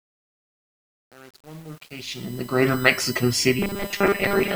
There is one location in the Greater Mexico City metro area.